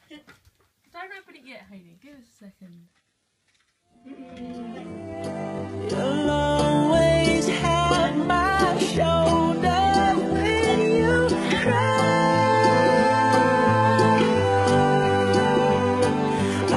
Don't open it yet, Hayden. Give us a second. Mm -hmm.